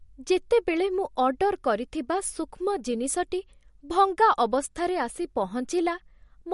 ଯେତେବେଳେ ମୁଁ ଅର୍ଡର କରିଥିବା ସୂକ୍ଷ୍ମ ଜିନିଷଟି ଭଙ୍ଗା ଅବସ୍ଥାରେ ଆସି ପହଞ୍ଚିଲା,